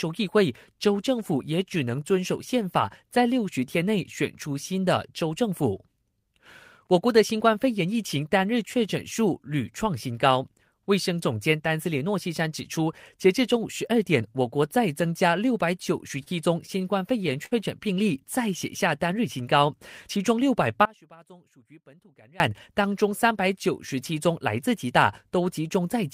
州议会，州政府也只能遵守宪法，在六十天内选出新的州政府。我国的新冠肺炎疫情单日确诊数屡创新高。卫生总监丹斯里诺西山指出，截至中午十二点，我国再增加六百九十一宗新冠肺炎确诊病例，再写下单日新高。其中六百八染，当中三百九十七宗来自吉大，都集中在